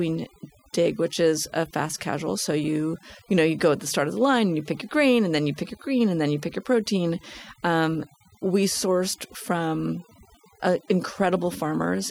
between Dig, which is a fast casual, so you you know you go at the start of the line and you pick your grain, and then you pick your green, and then you pick your protein. Um, we sourced from uh, incredible farmers,